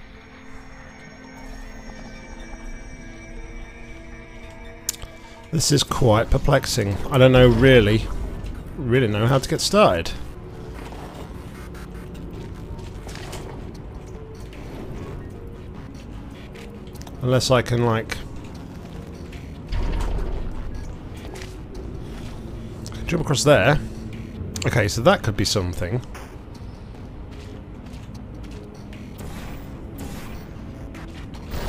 This is quite perplexing. I don't know really, really know how to get started. Unless I can like... Jump across there. Okay, so that could be something.